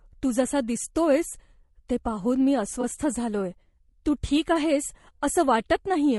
तू जसा दिसतोयस ते पाहून मी अस्वस्थ झालोय. तू ठीक आहेस असं वाटत नाहीये